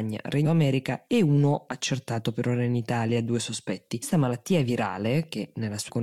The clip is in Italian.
Regno America e uno accertato per ora in Italia, due sospetti. Questa malattia virale, che nella sua